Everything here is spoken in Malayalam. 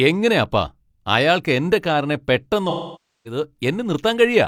എങ്ങനെപ്പാ അയാൾക്ക് എന്റെ കാറിനെ പെട്ടെന്ന് എന്നെ നിർത്താൻ കഴിയാ?